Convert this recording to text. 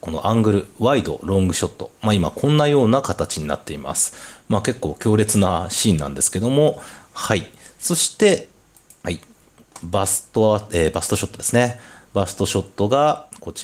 このアングル、ワイド、ロングショット。まあ今こんなような形になっています。まあ結構強烈なシーンなんですけども、はい。そして、はい。バスト、えー、バストショットですね。バストショットがこち